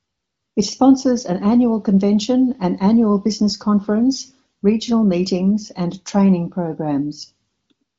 It sponsors an annual convention, an annual business conference, regional meetings, and training programs.